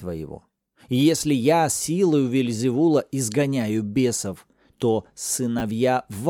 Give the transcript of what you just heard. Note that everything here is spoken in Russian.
его. И если я силою Вельзевула изгоняю бесов, то сыновья